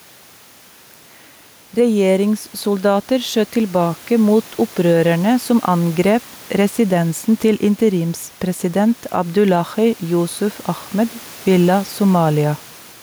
Regjeringssoldater skjøt tilbake mot opprørerne som angrep residensen til interimspresident Abdullahi Yusuf Ahmed, Villa Somalia.